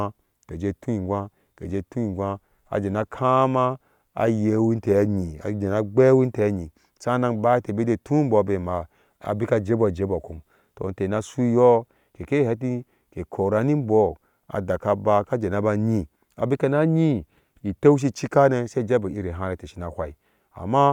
keje tu ingwa keje tu ingwa ajena kama anyewinte anyi ajena gbewin te anyi sanan baye ɛtɛɛ bije etu imbɔɔ je maa bika jebɔɔ ejebɔɔ kom to nte nisu iyɔɔ kɛkɛ heti kɛ koa ni mbɔɔ adaka ba ka jena na ne se jebi ive hara te shina phai amma